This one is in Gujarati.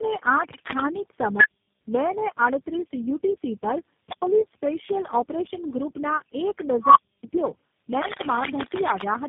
આઠ સ્થાનિક સમય બે ને આડત્રીસ યુટીસી પર પોલીસ સ્પેશિયલ ઓપરેશન ગ્રુપના એક ડઝન સભ્યો બેંકમાં ધસી આવ્યા